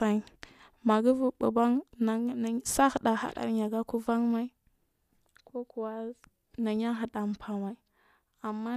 sing magubur buban sa hadaryi aga kuvanmai kukuwa naya hiɗa famai amma